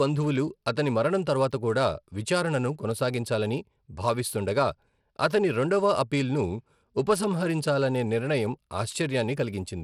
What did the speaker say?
బంధువులు అతని మరణం తర్వాత కూడా విచారణను కొనసాగించాలని భావిస్తుండగా, అతని రెండవ అప్పీలును ఉపసంహరించాలనే నిర్ణయం ఆశ్చర్యాన్ని కలిగించింది.